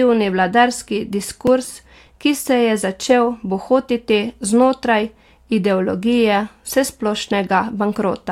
vladarski diskurz, ki se je začel bohotiti znotraj ideologije vsesplošnega bankrota,